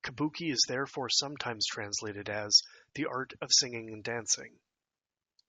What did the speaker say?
Kabuki is therefore sometimes translated as "the art of singing and dancing".